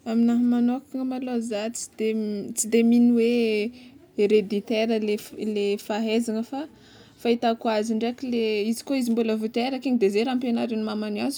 Aminahy magnokana malôha, zah tsy de tsy de mino hoe hereditaire le le fahaizana fa fahitako azy ndraiky le izy koa izy mbola vao teraka igny de ze raha ampianarin'ny mamany azy